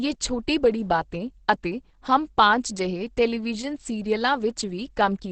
'ਯੇ ਛੋਟੀ ਬਡ਼ੀ ਬਾਤੇਂ' ਅਤੇ 'ਹਮ ਪਾਂਚ' ਜਿਹੇ ਟੈਲੀਵਿਜ਼ਨ ਸੀਰੀਅਲਾਂ ਵਿੱਚ ਵੀ ਕੰਮ